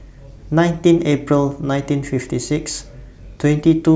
nineteen April nineteen fifty six twenty two